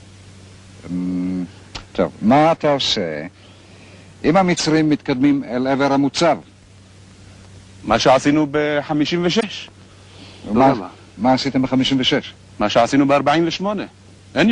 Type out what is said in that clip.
אמ, טוב, מה אתה עושה אם המצרים מתקדמים אל עבר המוצב? מה שעשינו ב-56. תודה מה עשיתם ב-56? מה שעשינו ב-48. אין